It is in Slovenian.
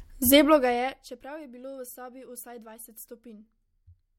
Zeblo ga je, čeprav je bilo v sobi vsaj dvajset stopinj.